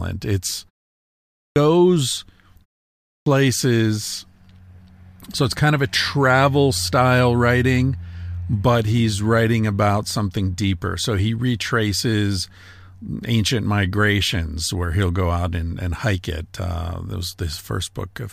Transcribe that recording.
It's goes places, so it's kind of a travel style writing, but he's writing about something deeper. So he retraces ancient migrations where he'll go out and, and hike it. Uh, that was this first book of